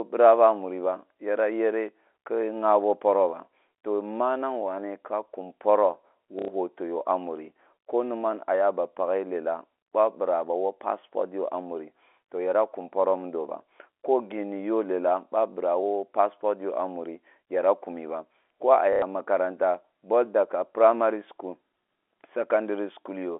bira ba muri ba yara yere ki ghabi poro ba to manang wane ka kum poro wo hoto yo a miri ko neman aya ba pakhe lela ba inra ba wo paspot yo a muri ta yara kum poro mudo wa. To giniyo lela bwa inrawo paspot yo a muri yara kumia ko a ya makaranta bo ka ka pramari skul, sekandari skul go